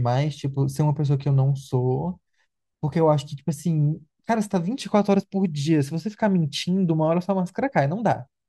demais, tipo, ser uma pessoa que eu não sou, porque eu acho que, tipo assim, cara, você tá 24 horas por dia. Se você ficar mentindo, uma hora sua máscara cai. Não dá.